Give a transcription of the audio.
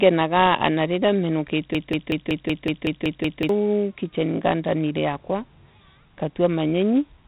ningenaga riria minukire vau kitchen garden yakwa ngatua manyinyi.